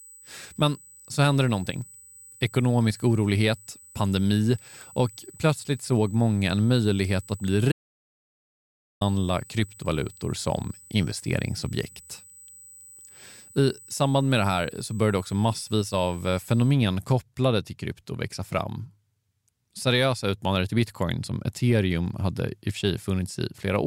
Men så hände det någonting. Ekonomisk orolighet, pandemi och plötsligt såg många en möjlighet att bli behandla kryptovalutor som investeringsobjekt. I samband med det här så började också massvis av eh, fenomen kopplade till krypto växa fram. Seriösa utmanare till bitcoin som ethereum hade i och för sig funnits i flera